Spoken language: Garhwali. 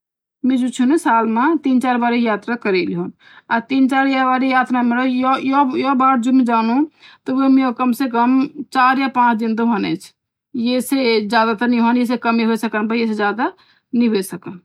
में जो चीन साल माँ तीन चार बारे यात्रा करी द्येन्दु और तीन चार बरी यात्रा माँ यो बार जो मी ज्यांदु तोह कम से कम चार या पांच दिन तोह होंदे चिन ये से ज्यादा भी वे सकदा परर ये से कम नई वे सकदन